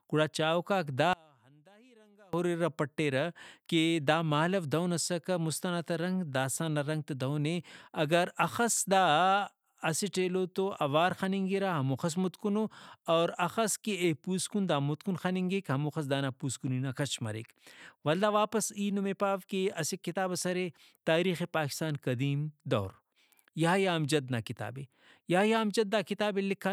گڑا چاہوکاک دا ہندا ہی رنگا ہُررہ پٹیرہ کہ دا مہالو دہن اسکہ مُست ئنا تہ رنگ داسہ نا رنگ تہ دہنے اگر اخس دا اسٹ ایلو تو اوار خننگرہ ہموخس مُتکنو اور ہخس کہ پوسکن دا مُتکن خننگک ہموخس دانا پوسکنی نا کچ مریک۔ ولدا واپس ای نمے پاو کہ اسہ کتابس ارے تاریخ پاکستان قدیم دور یحییٰ امجد نا کتابے۔ یحییٰ امجد دا کتابے لکھانے